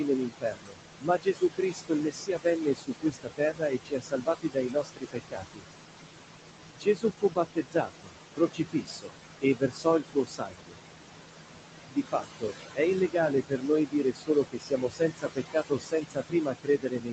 nell'inferno, ma Gesù Cristo il Messia venne su questa terra e ci ha salvati dai nostri peccati. Gesù fu battezzato, crocifisso, e versò il suo sangue. Di fatto, è illegale per noi dire solo che siamo senza peccato senza prima credere nei nostri